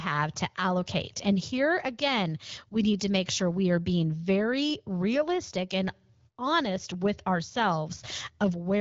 have to allocate? And here again, we need to make sure we are being very realistic and honest with ourselves of where